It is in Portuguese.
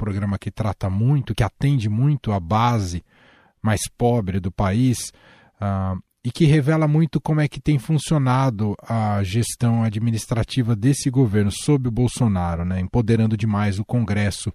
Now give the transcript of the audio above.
programa que trata muito, que atende muito a base mais pobre do país. Ah, e que revela muito como é que tem funcionado a gestão administrativa desse governo sob o Bolsonaro, né? empoderando demais o Congresso